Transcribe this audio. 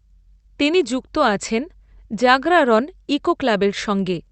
তিনি যুক্ত আছেন জাগরাৱন ইকো ক্লাবের সঙ্গে।